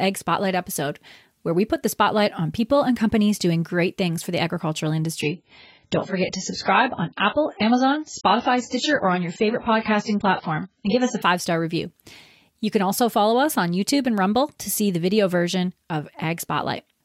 Ag Spotlight episode, where we put the spotlight on people and companies doing great things for the agricultural industry. Don't forget to subscribe on Apple, Amazon, Spotify, Stitcher, or on your favorite podcasting platform and give us a five star review. You can also follow us on YouTube and Rumble to see the video version of Ag Spotlight.